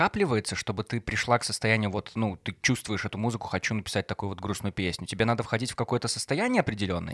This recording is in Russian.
накапливается, чтобы ты пришла к состоянию, вот, ну, ты чувствуешь эту музыку, хочу написать такую вот грустную песню. Тебе надо входить в какое-то состояние определенное?